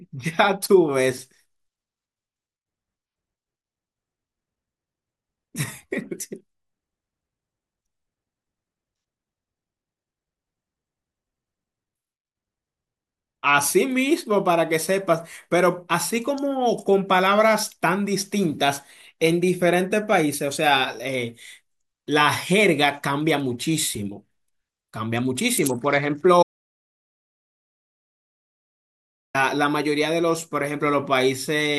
ya tú ves. Así mismo, para que sepas, pero así como con palabras tan distintas en diferentes países, o sea, eh, la jerga cambia muchísimo, cambia muchísimo. Por ejemplo, la, la mayoría de los, por ejemplo, los países